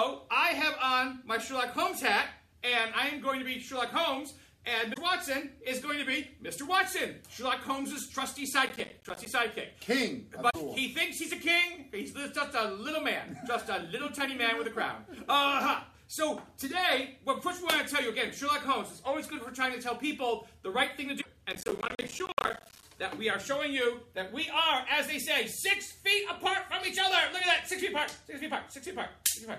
though, I have on my Sherlock Holmes hat, and I am going to be Sherlock Holmes and Watson is going to be Mr. Watson, Sherlock Holmes's trusty sidekick, trusty sidekick. King. he thinks he's a king. He's just a little man, just a little tiny man with a crown. Uh huh. So today, what first we want to tell you again, Sherlock Holmes is always good for trying to tell people the right thing to And so we want to make sure that we are showing you that we are, as they say, six feet apart from each other. Look at that, six feet apart, six feet apart, six feet apart, six feet apart.